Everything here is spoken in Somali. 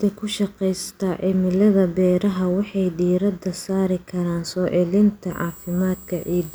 ku shaqeysta cilmiga beeraha waxay diiradda saari karaan soo celinta caafimaadka ciidda.